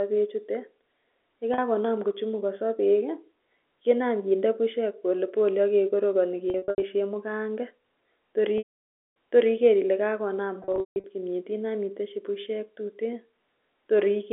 bechutet, yekakonam kochumukoso beek, kinam kinde bushek polepole ak kekorokoni keboishen mukang'et toor iker ilee kakouit kimnyet Inam itesyi bushek tuten toor iker